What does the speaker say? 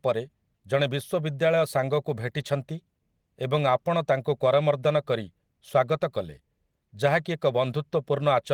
ପରେ ଜଣେ ବିଶ୍ୱବିଦ୍ୟାଳୟ ସାଙ୍ଗକୁ ଭେଟିଛନ୍ତି ଏବଂ ଆପଣ ତାଙ୍କୁ କରମର୍ଦ୍ଦନ କରି ସ୍ୱାଗତ କଲେ ଯାହାକି ଏକ ବନ୍ଧୁତ୍ୱପୂର୍ଣ୍ଣ